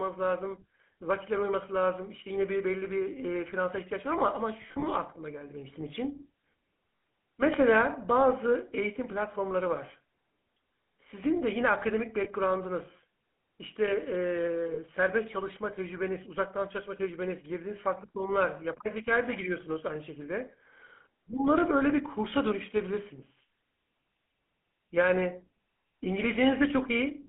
olmanız lazım. Vakitler uyması lazım. İşte yine bir belli bir e, finansa ihtiyaç var ama ama şunu aklıma geldi benim sizin için. Mesela bazı eğitim platformları var. Sizin de yine akademik background'ınız, işte eee, serbest çalışma tecrübeniz, uzaktan çalışma tecrübeniz, girdiğiniz farklı konular, yapay zekaya da giriyorsunuz aynı şekilde. Bunları böyle bir kursa dönüştürebilirsiniz. Yani İngilizceniz de çok iyi.